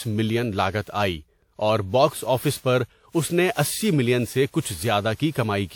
million لاگت آئی اور باکس آفس پر اس نے اسی ملین سے کچھ زیادہ کی کمائی